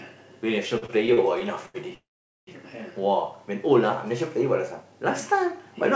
win national player !wah! enough already !wah! when old ah I'm national player what last time last time but not